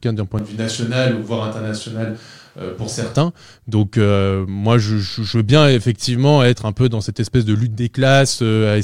cas d'un point de vue national ou voire international euh, pour certains. Donc euh, moi, je, veux bien effectivement être un peu dans cette espèce de lutte des classes, à